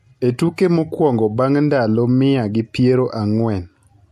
e tuke mokwongo bang’ ndalo mia gi piero ang'wen.